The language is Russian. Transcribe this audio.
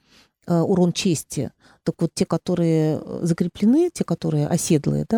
э, урон чести. Так вот, те, которые э, закреплены, те, которые оседлые,